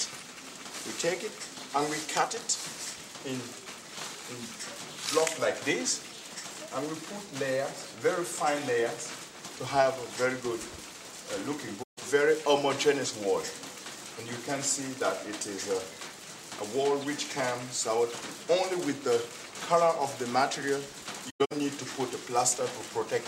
we take it, and we cut it in, in blocks like this, and we put layers, very fine layers, to have a very good uh, looking, very homogeneous wall. And you can see that it is a, a wall which comes out only with the color of the material. You don't need to put a plaster to protect